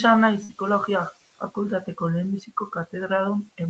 izan naiz Psikologia fakultateko lehenbiziko katedradun